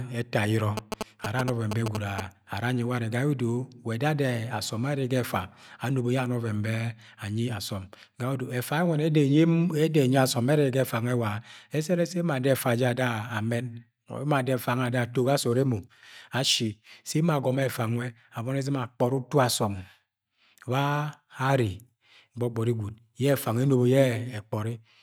ẹtọ ayọrọ ara ana ọvẹn bẹ gwud anyi ware, ga ye odo wa ẹdada asom be arre. ga efa anobo ye ana ọven bẹ anyi asa̱m ga yẹ odọ efa yẹ eda enyi, m, ẹda ẹnyi asọm bạ arre ga ẹfa nwe, wa, sẹ erẹ sẹ emo ashi sẹ emo agọmọ efa nwe abọni akpọri utu asọm be arre gbọgbọri gwud yẹ ẹfa nwẹ enobo ye ekpọri